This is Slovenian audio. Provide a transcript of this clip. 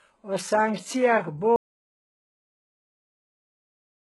O sankcijah bo